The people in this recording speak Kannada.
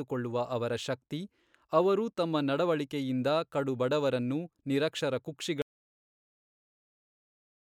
ಅರಿತುಕೊಳ್ಳುವ ಅವರ ಶಕ್ತಿ, ಅವರು ತಮ್ಮ ನಡವಳಿಕೆಯಿಂದ ಕಡು ಬಡವರನ್ನು, ನಿರಕ್ಷರ ಕುಕ್ಷಿಗಳನ್ನು